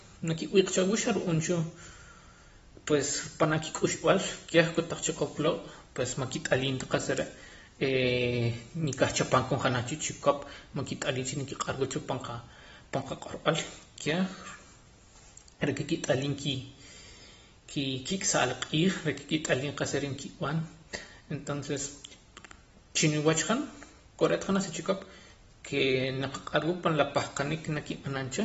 nakib'iiq cha awuu' xa ru'uum cha pues panaa' kik'uxb'aal keh kotaq chikop loo' pues man kit'aliim ta qa'sa re' ee nikah chapam koon janaj cha chikop man kit'aliim si nakiq'arwa cha pan qa pan qaq'orb'al keh re'ka kit'aliim ki kii kik'saa' la q'iij re'ka kit'aliim qa'sa re' nkib'an entonces chiniwach han kore'eet janaj sa chikop kee naqaq'ar wa pan la pahqanik ke nakib'anam cha